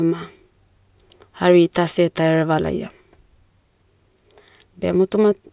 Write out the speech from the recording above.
ema, hari ita seh taereva laiam. Beh motu mat-